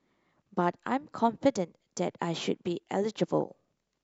but I'm confident that I should be eligible